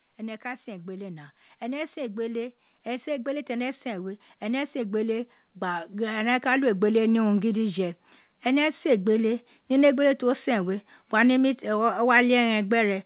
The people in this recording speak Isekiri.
ene ka sen egbele now, ene sen egbele esen egbele tene sen ne ene egbele ni urun gidife ene sen egbele nini egbele ti wo sen we wa o wa fen eghen gbe re